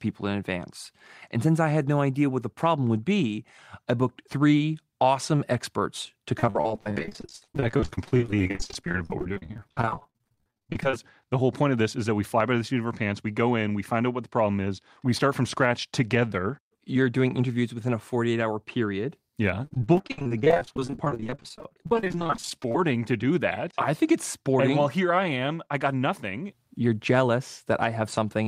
people in advance. And since I had no idea what the problem would be, I booked three awesome experts to cover all of my bases. That goes completely against the spirit of what we're doing here. How? Because the whole point of this is that we fly by the seat of our pants, we go in, we find out what the problem is, we start from scratch together. You're doing interviews within a 48 hour period. Yeah. Booking the guest wasn't part of the episode. But it's not sporting to do that. I think it's sporting. And well, here I am. I got nothing. You're jealous that I have something